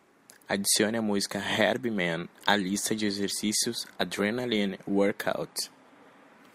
Adicione a música Herbie Mann à lista de exercícios Adrenaline Workout.